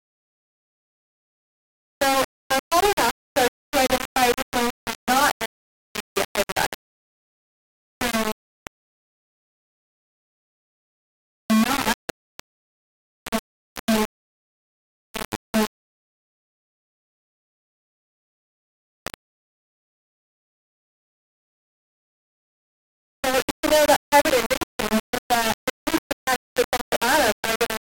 So our problem asks us to identify which ones are not sp3d hybridized. So, not sp3d hybridized. So what you should know about hybridization is that the groups attached to the central atom are going to